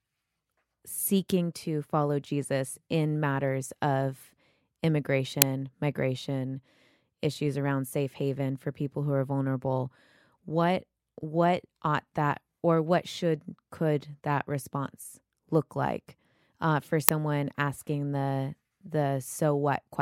seeking to follow Jesus in matters of immigration, migration, issues around safe haven for people who are vulnerable, what what ought that or what should could that response look like uh, for someone asking the the so what